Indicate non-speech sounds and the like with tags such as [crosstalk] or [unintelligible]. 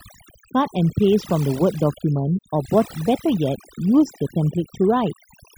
cut and paste from the word document or [unintelligible] better yet use the template to write